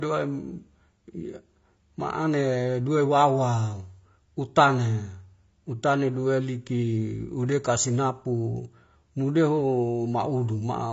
keduwaem ie ma'ane duwe wawa utana utane luwe liki udekasinapu mudeho ma'udu ma